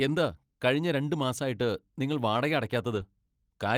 എന്താ കഴിഞ്ഞ രണ്ട് മാസായിട്ട് നിങ്ങൾ വാടക അടയ്ക്കാത്തത്?